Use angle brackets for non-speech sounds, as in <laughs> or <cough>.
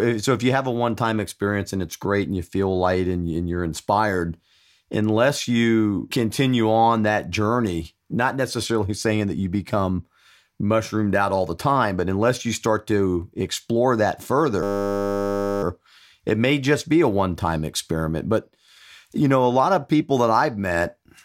eh, so if you have a one time experience and it's great and you feel light and, and you're inspired, unless you continue on that journey, not necessarily <laughs> saying that you become mushroomed out all the time, but unless you start to explore that further, it may just be a one time experiment. But, you know, a lot of people that I've met